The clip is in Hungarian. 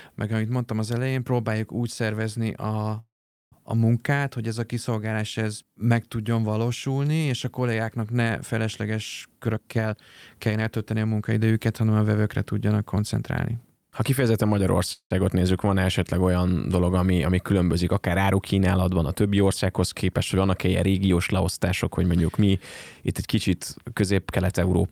meg amit mondtam az elején, próbáljuk úgy szervezni a, a munkát, hogy ez a kiszolgálás ez meg tudjon valósulni, és a kollégáknak ne felesleges körökkel kelljen eltölteni a munkaidejüket, hanem a vevőkre tudjanak koncentrálni. Ha kifejezetten Magyarországot nézzük, van esetleg olyan dolog, ami, ami különbözik, akár árukínálatban a többi országhoz képest, hogy vannak-e ilyen régiós leosztások, hogy mondjuk mi itt egy kicsit közép-kelet-európában